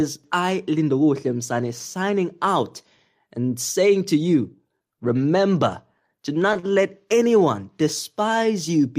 is I, Linda Wuhlem is signing out and saying to you, remember, do not let anyone despise you